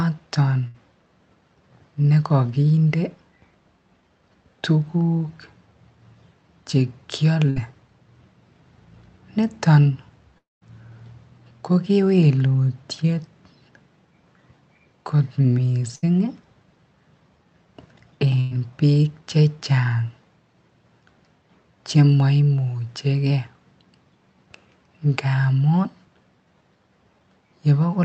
noton nekokinde tukuk chekiole, niton ko kewelutiet kot mising en bii chechang chemoimucheke ngamun